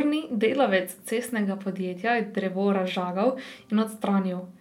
delavec cestnega podjetja je drevo razžagal in odstranil.